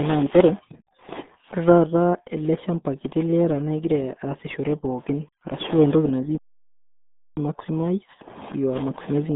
naanchere ore taata ele shamba kiti liyata naigira asishore pookin arashu entoki naji maximize, you are maximizing